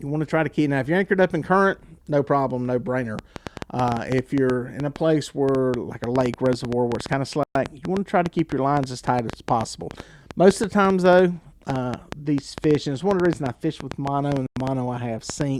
you want to try to keep. Now, if you're anchored up in current, no problem, no brainer. Uh, if you're in a place where, like a lake reservoir where it's kind of slack, you want to try to keep your lines as tight as possible. Most of the times, though, uh, these fish, and it's one of the reasons I fish with mono, and the mono I have sinks.